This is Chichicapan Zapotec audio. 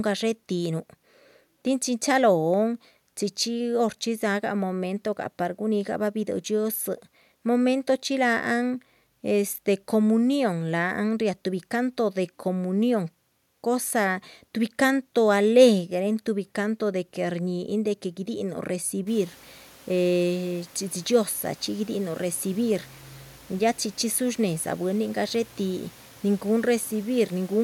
gadxé tihinuh tin chin chalóhon chxi chxí. horchxí dzágan momento gah par gunigah bidóh dhxiózin, momentochxí láhan este comunión lahan riáh tuhbi canto de comunión cosa tuhbi canto alegren tuhbi canto. de que rñíhin de que guidihinuh recibir eh shchxídhxi dhxiózaa chxí guidihinuh recibir ya chxí chxí dzúhush nédza bwín nin gadshé tihi nin gúhun recibir nin gúhun